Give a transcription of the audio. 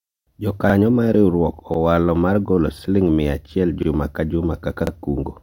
jokanyo mar riwruok owalo mar golo siling mia achiel juma ka juma kaka kungo